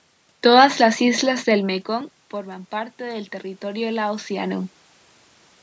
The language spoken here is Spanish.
Todas las islas del Mekong forman parte del territorio laosiano.